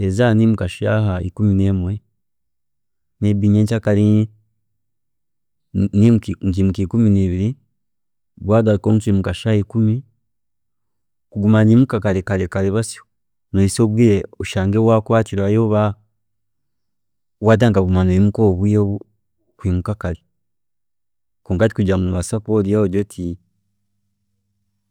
erizooba niimuka shaaha ikumi nkemwe, may be nyenkyakare nkiimuka ikumi niibiri, bwagarukaho nkiimuka shaaha ikumi, kuguma ninyimuka kara kare basyo nohisya obwiire oshange waakwatirayo oba watandika kugma noyimuka kare kwonka tikugira ngu nobaasa kuba ori aho ogire